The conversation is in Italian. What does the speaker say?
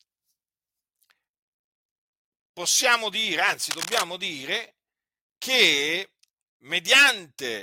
possiamo dire, anzi dobbiamo dire, che mediante